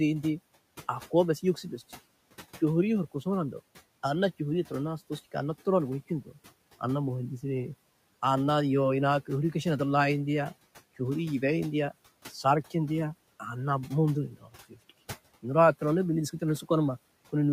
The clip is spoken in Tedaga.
duyindi, a koo bes yogusî bes čîki, čôhuri-ĩ horkusu hunã ndo; anna čôhuri a turonna-ã su tusu čîkã anna turo ni gunú čû ni gunú, anna mûhendisine yê anna yoo yunu-ã čôhuri-ĩ kiši hunã du layindia, čôhuri-ĩ yibeyindia, sarčindia, anna mundu yuna-ã horkusu yogusî čîki, nuro a turonnu beni dûski turonu su konumma kunu